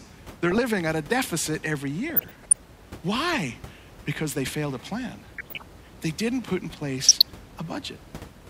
they're living at a deficit every year. Why? Because they failed a plan. They didn't put in place a budget,